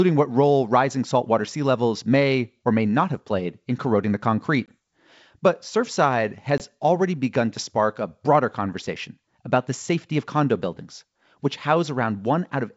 including what role rising saltwater sea levels may or may not have played in corroding the concrete. But Surfside has already begun to spark a broader conversation about the safety of condo buildings, which house around one out of